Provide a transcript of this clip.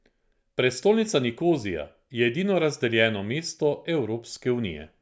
Prestolnica Nikozija je edino razdeljeno mesto Evropske unije.